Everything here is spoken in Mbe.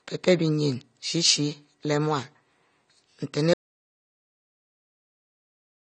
o piele bie nyin she-she leh muiele, nten